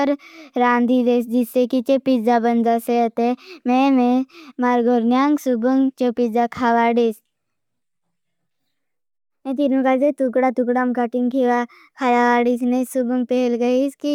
रांधी देश जीसे की चे। पीजा बनजाओते में में हर घर्मा सूबंग चो पीजा खावाड़ेस। तुकड़ा तुकड़ा आम काटिन खिवा फाला वाडिस ने सुपंग पहल गईस। कि